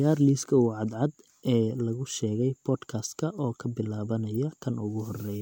liiska ugu cadcad ee lagu sheegay podcast-ka oo ka bilaabanaya kan ugu horreeya